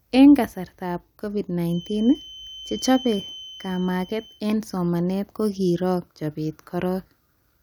Eng kasartaab COVID-19, chechobe kamaget eng somanet kokiro chobet korok